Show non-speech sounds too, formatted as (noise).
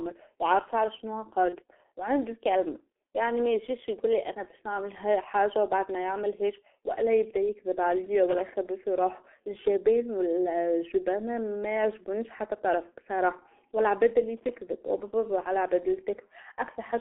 وعارف على شناوا قادر وعندو الكلمه، يعني ما يجيش يقولي أنا باش نعمل حا- حاجه وبعد مايعملهاش، وإلا يبدا يكذب عليا ولا يخبي في روحو، الجبان ولا الجبانا مايعجبونيش حتى طرف بصراحه والعباد اللي تكذب (unintelligible) العباد اللي تكذب، أكثر حاجه